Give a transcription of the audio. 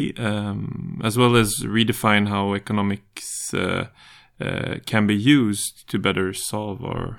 um, as well as redefine how economics uh, uh can be used to better solve our